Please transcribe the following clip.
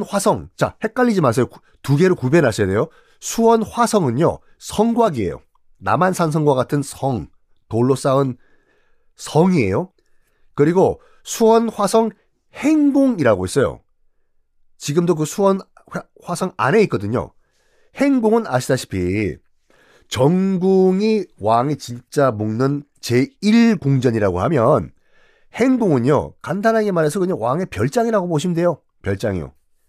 화성. 자, 헷갈리지 마세요. 두 개를 구별하셔야 돼요. 수원 화성은요, 성곽이에요. 남한산성과 같은 성, 돌로 쌓은 성이에요. 그리고 수원 화성 행궁이라고 있어요. 지금도 그 수원 화성 안에 있거든요. 행궁은 아시다시피 정궁이 왕이 진짜 묶는 제1궁전이라고 하면 행궁은요, 간단하게 말해서 그냥 왕의 별장이라고 보시면 돼요. 별장이요.